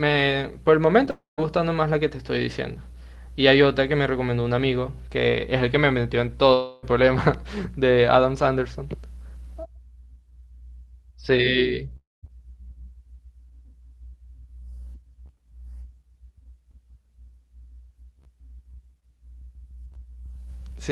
me, por el momento gustando más la que te estoy diciendo. Y hay otra que me recomendó un amigo, que es el que me metió en todo problema de Adam Sanderson. Sí, sí,